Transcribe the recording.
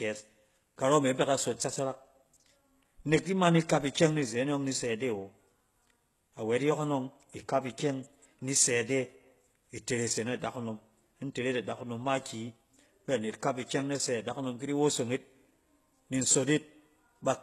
kyɛs. Karɔ me ba ka sot tsasarak, nek iman ni kap ikyɛng ni zene ɔng ni sɛ ide awo. A wɛt yɔkɔnɔng ikap ikyɛng ni sɛ ide, tere se na dakunom. intere yit adakunom makiyi fɛ anet kap ikyɛng na sɛ. Adakunom kidi wosong yit ni in sot yit